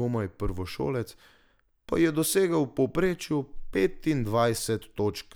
komaj prvošolec, pa je dosegal v povprečju petindvajset točk